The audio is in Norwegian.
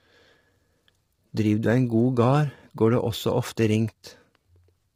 Driv du ein god gard , går det også ofte ringt.